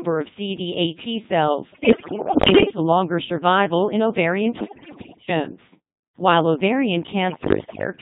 of CD8 T cells is correlated to longer survival in ovarian cancer patients. While ovarian cancer is